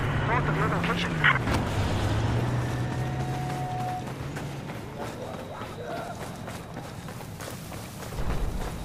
Construction.